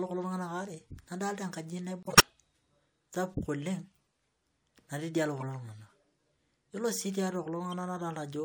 kulo tunganak aare nadolita enkaji naibor sapuk oleng natii tidialo kulo tunganak ore sii tiatua kulo tunganak nadolita ajo